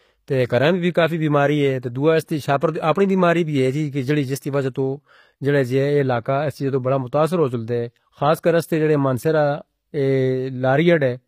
کرام میں بھی کافی بیماری ہے۔ دعا ہے اس دی شاپر اپنی بیماری بھی ہے جی کہ جستی وجہ تو جڑے جیہے علاقہ اس جیتوں بڑا متاثر ہو جال دے خاص کر اس جڑے منسرہ لاریار ہے۔